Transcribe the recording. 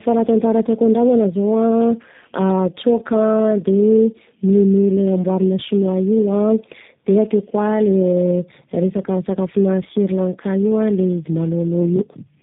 ara-tantara tiako andramana zao an, tsock an, de nouille nouille le amboarina sinoa io an, de akeo koa le resaka sakafona srlanka io an, le izy malaomalao io.